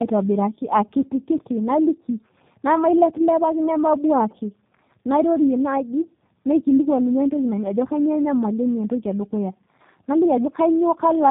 aitobiraki akiti kiti, naliki aitobiraki nemailepilepaki nemabuaki, nairorie naaji, naikilikuan ninye entoki ajo kainyiooo enyamali enye entoki edukuya, naliki ajo kainyioo